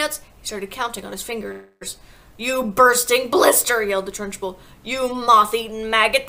nuts. He started counting on his fingers. You bursting blister, yelled the Trunchbull. You moth-eaten maggot,